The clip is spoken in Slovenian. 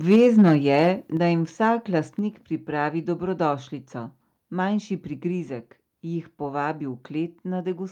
Obvezno je, da jim vsak lastnik pripravi dobrodošlico, manjši prigrizek, jih povabi v klet na